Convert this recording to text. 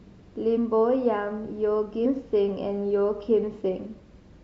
Lim Bo Yam Yeoh Ghim Seng and Yeo Kim Seng